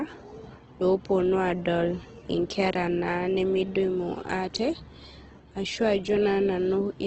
iloponu adol inoshi kera nemidimu ate ashu ajo na nanu